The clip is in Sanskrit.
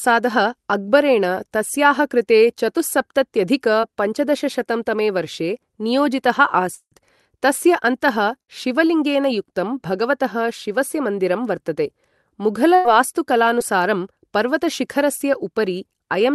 प्रासादः अक्बरेण तस्याः कृते चतुःसप्तत्यधिक पञ्चदशशतं तमे वर्षे नियोजितः आसीत्, तस्य अन्तः शिवलिङ्गेन युक्तं भगवतः शिवस्य मन्दिरं वर्तते, मुघल वास्तुकलानुसारं पर्वतशिखरस्य उपरि अयं